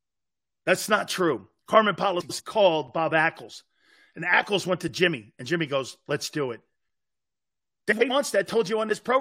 That's not true. Carmen Policy called Bob Ackles, and Ackles went to Jimmy, and Jimmy goes, "Let's do it." Dave Wannstedt told you on this program